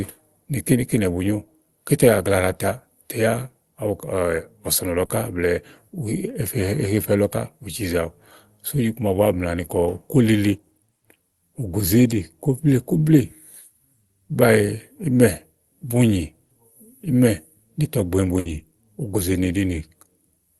ké nìwɛ bu nyò kàɖi ítɛ gaàgla ɖàa ta tè yá ɔ̀sɔ̀nɔ̀ lɔ ká blɛ̀ɛ uhe, ehefɛ lɔ ká u cizèe awu. Sá íku màaɖu búá mlàani kó lili ògòzè éɖì kobleè kobleè bá ee ímɛ̀ úni nyì ímɛ̀ níì tɔ̀gbe ni bu nyì ògòzè nìɖinè,